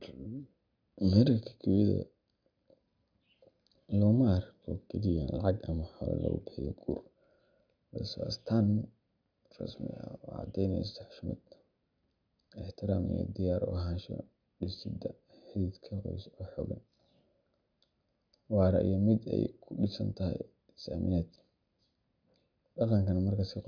dhisidda xidhiidh qoys oo xooggan, waara, iyo mid ay ku dhisan tahay is-aaminaad. Dhaqankan marka si